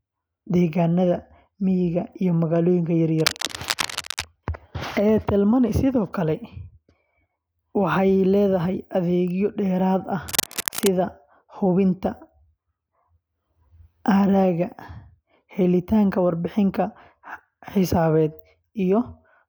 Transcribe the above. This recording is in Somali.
deegaanada miyiga iyo magaalooyinka yaryar. Airtel Money sidoo kale waxay leedahay adeegyo dheeraad ah sida hubinta hadhaaga, helitaanka warbixin xisaabeed, iyo